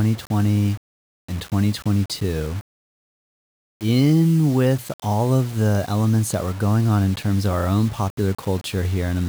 2020 and 2022, in with all of the elements that were going on in terms of our own popular culture here in